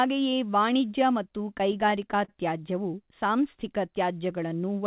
ಹಾಗೆಯೇ ವಾಣಿಜ್ಯ ಮತ್ತು ಕೈಗಾರಿಕಾ ತ್ಯಾಜ್ಯವು ಸಾಂಸ್ಥಿಕ ತ್ಯಾಜ್ಯಗಳನ್ನು